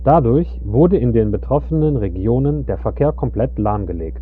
Dadurch wurde in den betroffenen Regionen der Verkehr komplett lahmgelegt.